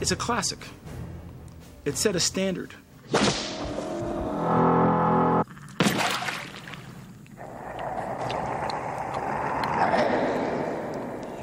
it's a classic, it set a standard.